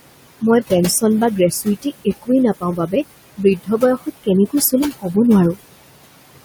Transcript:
মই পেঞ্চন বা গ্ৰেচুইটি একোৱেই নাপাও বাবে বৃদ্ধ বয়সত কেনেকৈ চলিম ক'ব নোৱাৰোঁ